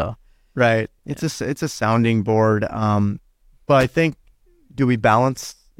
right? It's a it's a sounding board. Um, but I think do we balance?